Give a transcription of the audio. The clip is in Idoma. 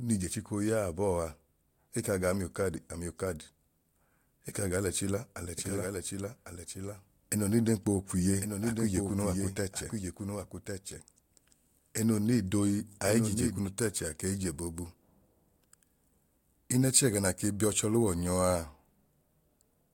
n'ije chiko ya abọọ a, ekaa gaa miu kardi ami ucardi, ekaa gaa lẹchi la alẹchi la, ẹnoo need ẹnkpọ okwiye akw'ije kunuu aku tẹchẹ, ẹẹnoo need oyi ai j'ije kunu t'ẹchẹ akei je boobu. Inẹchi ẹga naa ke biọchọluwọ nyọaa